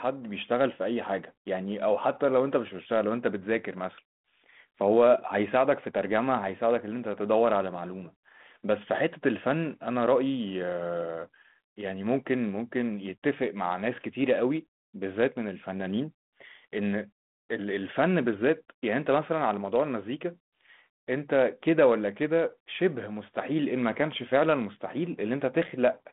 حد بيشتغل في أي حاجة يعني أو حتى لو أنت مش بتشتغل لو أنت بتذاكر مثلا فهو هيساعدك في ترجمة هيساعدك إن أنت تدور على معلومة بس في حتة الفن أنا رأيي آه، يعني ممكن ممكن يتفق مع ناس كتيرة قوي بالذات من الفنانين إن ال- الفن بالذات يعني أنت مثلا على موضوع المزيكا انت كده ولا كده شبه مستحيل ان ما كانش فعلا مستحيل ان انت تخلق